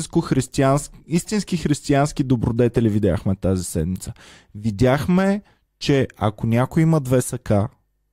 християнски, истински християнски добродетели видяхме тази седмица. Видяхме, че ако някой има две сака,